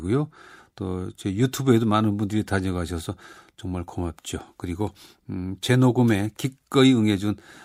또 제 유튜브에도 많은 분들이 다녀가셔서 정말 고맙죠. 그리고 음, 제 녹음에 기꺼이 응해준